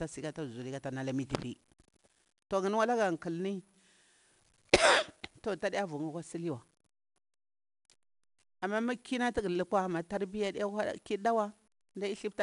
zuziri kata nala nmatipi. Toh ngani wallah gan kalmi toh tadah vuukha akwa siliwa. Ama maki tati guluwa ama tirabiya adwa kirdawa nɗadi